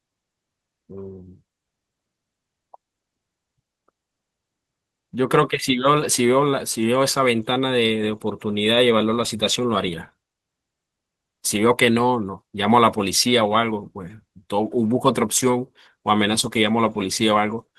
mm, yo creo que si veo, si veo, la- si veo esa ventana de, de oportunidad y evaluar la situación, lo haría. Si veo que no, no, llamo a la policía o algo, pues to- o busco otra opción o amenazo que llamo a la policía o algo.